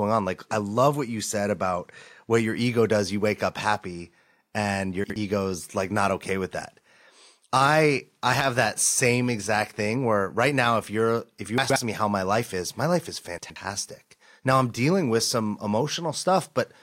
going on. Like I love what you said about what your ego does. You wake up happy, and your ego's like not okay with that I I have that same exact thing where right now if you're if you ask me how my life is, my life is fantastic. Now I'm dealing with some emotional stuff, but